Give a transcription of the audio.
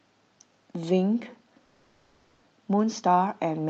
Zinc Moon Star and